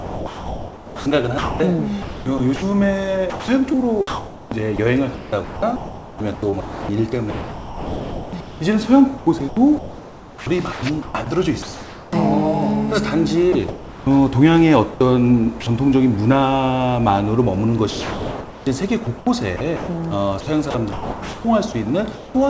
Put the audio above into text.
저도 어, 생각을 하는데 음. 요, 즘에 서양 쪽으로 이제 여행을 간다거나 아니면 또 뭐 다른 일 때문에 방문을 하게 되면 네. 이제는 서양 곳곳에도 절이 많이 만들어져 있습니다. 네. 그래서 단지 어, 동양의 어떤 전통적인 문화만으로 머무는 것이 아니라 이제 세계 곳곳에 음. 어, 서양 사람들과도 소통할 수 있는 또